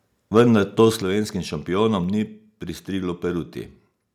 Vendar to slovenskim šampionom ni pristriglo peruti.